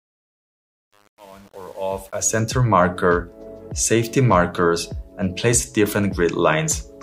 here, you can turn on or off a center marker, safety markers, and place different grid lines,